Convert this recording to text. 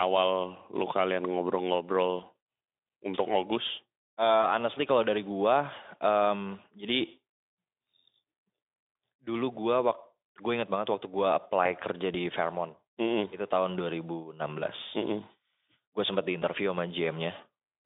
awal lu kalian ngobrol-ngobrol untuk August? Uh, eh, honestly kalau dari gua, um, jadi dulu gua waktu gue inget banget waktu gua apply kerja di Fairmont. Mm -mm. Itu tahun 2016. Mm -mm. Gue sempat interview sama GM-nya.